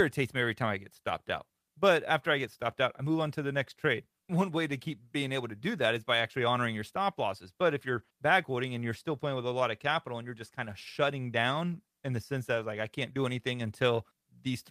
irritates me every time I get stopped out. But after I get stopped out, I move on to the next trade. One way to keep being able to do that is by actually honoring your stop losses. But if you're back and you're still playing with a lot of capital and you're just kind of shutting down in the sense that like I can't do anything until these